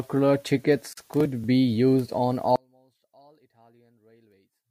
circular tickets could be used on almost all Italian railways.